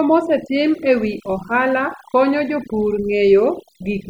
mosetim e wi ohala konyo jopur ng'eyo gik